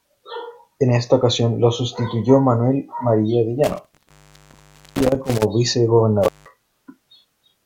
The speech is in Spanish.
En esta ocasión lo sustituyó Manuel María de como vicegobernador.